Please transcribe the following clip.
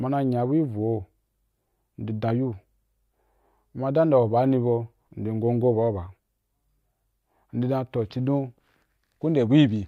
mma na nya bu ivo, ndi dan yu, u ma dan yim dan u ba ni bau, ndi ngohyo bau ba, ndi dan toh chidon ku nde bu yi bi,